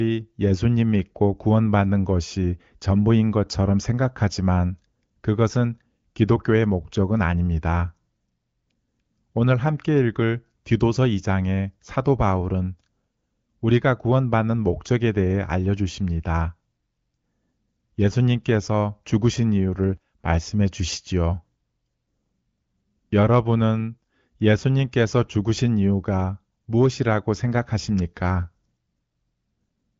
예수님 믿고 구원받는 것이 전부인 것처럼 생각하지만 그것은 기독교의 목적은 아닙니다. 오늘 함께 읽을 디도서 2장의 사도 바울은 우리가 구원받는 목적에 대해 알려주십니다. 예수님께서 죽으신 이유를 말씀해 주시지요. 여러분은 예수님께서 죽으신 이유가 무엇이라고 생각하십니까?